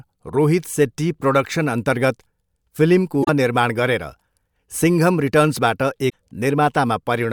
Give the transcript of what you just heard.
रोहित सेट्टी प्रोडक्सनअन्तर्गत फिल्मको सहनिर्माण गरेर सिङ्घम रिटर्न्सबाट एकजना निर्मातामा परिणत